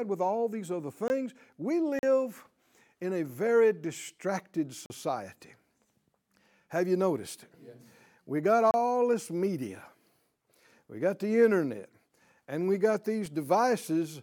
with all these other things. We live in a very distracted society. Have you noticed it? Yes we got all this media, we got the internet, and we got these devices